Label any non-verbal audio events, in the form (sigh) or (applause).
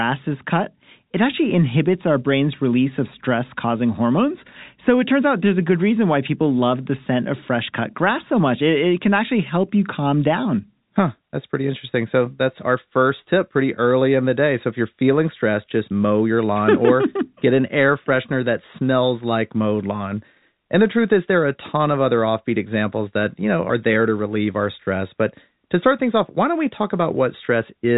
grass is cut, it actually inhibits our brain's release of stress-causing hormones. So it turns out there's a good reason why people love the scent of fresh cut grass so much. It, it can actually help you calm down. Huh, that's pretty interesting. So that's our first tip pretty early in the day. So if you're feeling stressed, just mow your lawn or (laughs) get an air freshener that smells like mowed lawn. And the truth is, there are a ton of other offbeat examples that, you know, are there to relieve our stress. But to start things off, why don't we talk about what stress